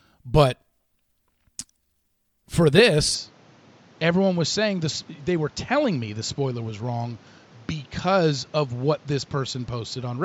But for this, everyone was saying this. They were telling me the spoiler was wrong because of what this person posted on